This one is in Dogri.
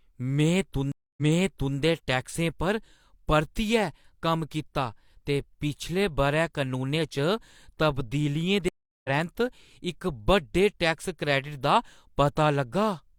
में तुंʼदे टैक्सें पर परतियै कम्म कीता ते पिछले बʼरै कनूनें च तब्दीलियें परैंत्त इक बड्डे टैक्स क्रैडिट दा पता लग्गा।